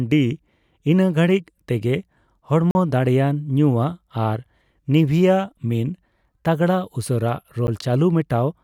ᱤᱱᱟᱹ ᱜᱷᱟᱹᱲᱤᱡ ᱛᱮᱜᱮ ᱦᱚᱲᱢᱚ ᱫᱟᱲᱮᱭᱟᱱ ᱧᱩᱣᱟᱹᱜ ᱟᱨ ᱱᱤᱵᱷᱤᱭᱟ ᱢᱤᱱ ᱛᱟᱜᱲᱟ ᱩᱥᱟᱹᱨᱟ ᱨᱳᱞ ᱪᱟᱞᱩ ᱢᱮᱴᱟᱣ